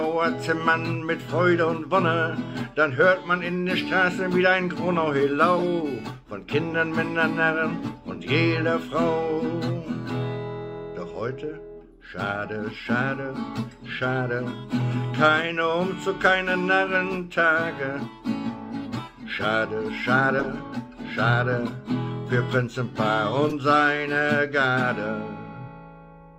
zimmern mit Freude und Wonne. Dann hört man in der Straße wieder ein Kronau-Helau von Kindern, Männern, Narren und jeder Frau. Doch heute, schade, schade, schade, keine Umzug, keine Narrentage. Schade, schade, schade für Prinzenpaar und seine Garde.